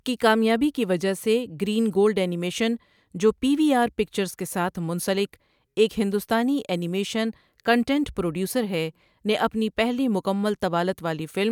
کی کامیابی کی وجہ سے، گرین گولڈ اینیمیشن، جو پی وی آر پکچرز کے ساتھ منسلک ایک ہندوستانی اینی میشن کانٹینٹ پروڈیوسر ہے، نے اپنی پہلی مکمل طوالت والی فلم